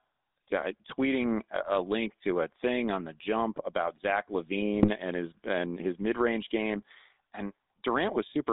uh, tweeting a link to a thing on the jump about Zach LaVine and his and his mid-range game, and Durant was super